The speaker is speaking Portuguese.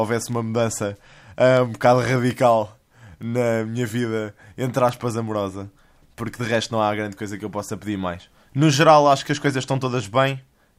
houvesse uma mudança uh, um bocado radical na minha vida, entre aspas, amorosa porque de resto não há grande coisa que eu possa pedir mais. No geral, acho que as coisas estão todas bem